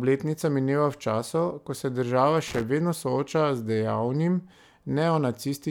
obletnica mineva v času, ko se država še vedno sooča z dejavnim neonacističnim